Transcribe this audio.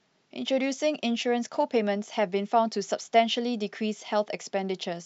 introducing insurance co payments have been found to substantially decrease health expenditures